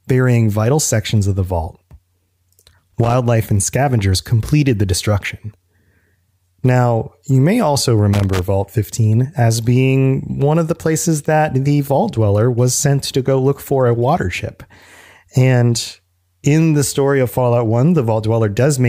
burying vital sections of the vault. Wildlife and scavengers completed the destruction. Now, you may also remember Vault 15 as being one of the places that the Vault Dweller was sent to go look for a water chip. And in the story of Fallout 1, the Vault Dweller does